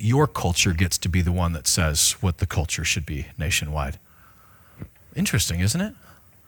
your culture gets to be the one that says what the culture should be nationwide? Interesting, isn't it?